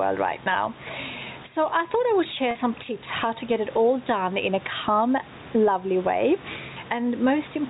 world right now. So I thought I would share some tips how to get it all done in a calm, lovely way. And most